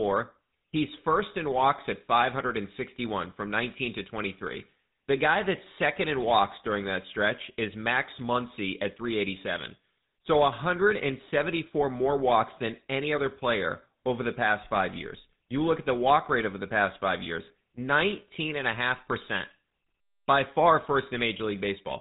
war. He's first in walks at 561 from 19 to 23. The guy that's second in walks during that stretch is Max Muncy at 387. So 174 more walks than any other player over the past five years. You look at the walk rate over the past five years, 19.5%. By far first in Major League Baseball.